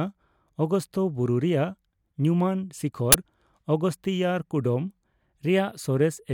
ᱚᱜᱚᱥᱛᱚ ᱵᱩᱨᱩ ᱨᱮᱭᱟᱜ ᱧᱩᱢᱟᱱ ᱥᱤᱠᱷᱚᱨ ᱚᱜᱚᱥᱛᱤᱭᱟᱨᱠᱩᱰᱚᱢ ᱨᱮᱭᱟᱜ ᱥᱚᱨᱮᱥ